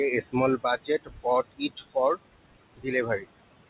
a small budget bought it for delivery.